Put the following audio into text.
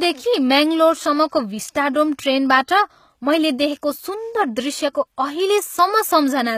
मङ्गलोरसम्मको vistadome ट्रेनबाट मैले देखेको सुन्दर दृश्यको अहिलेसम्म सम्झना